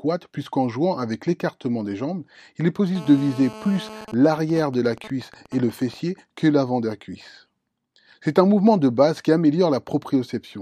squat puisqu'en jouant avec l'écartement des jambes, il est possible de viser plus l'arrière de la cuisse et le fessier que l'avant de la cuisse. C'est un mouvement de base qui améliore la proprioception,